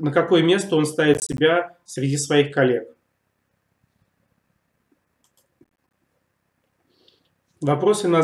На какое место он ставит себя среди своих коллег. Вопросы на